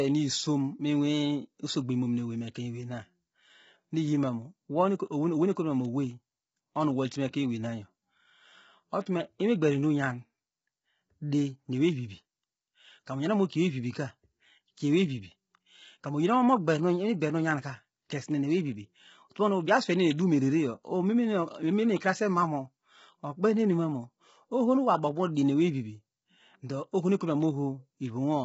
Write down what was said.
Sweynisom minwi usogbo imomine owei mekenyenina iyimam uonu oweynu ekotumomovey okunuuolyitemu ekeny eweynanu otume imigberinummu imyan di muewey vivi kamu unyanukunu mu kie ewey vivi kie eweivivi kamu oyin onogber nu unyanka kesne nueweyvivi utomokuru ubiaswey nu eniedumerere omemen krasomarmu okpernenimamu ohonuwoabokuna udinuevivi ndo oho nu ekotumam oho ivomioo